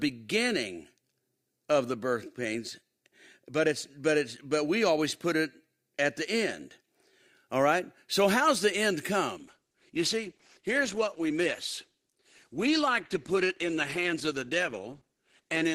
beginning of the birth pains. But it's but it's but we always put it at the end. All right? So, how's the end come? You see, here's what we miss we like to put it in the hands of the devil and in